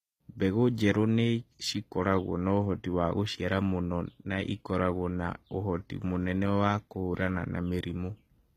Mbegũ njerũ nĩ cikoragũo na ũhoti wa gũciara mũno na ikoragũo na ũhoti mũnene wa kũhũrana na mĩrimũ.